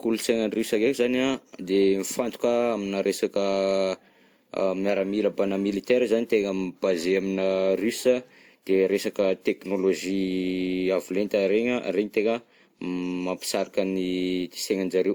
kolontsaina russe ndreky zany an, de mifantoka aminà resaka miaramila mbana militaire zany tegna mi baser aminà Russe de resaka technologie avo lenta regny an, regny tegna mampisarika ny segnan'izareo.